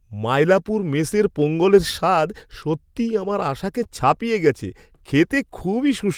মাইলাপুর মেসের পোঙ্গলের স্বাদ সত্যিই আমার আশাকে ছাপিয়ে গেছে! খেতে খুবই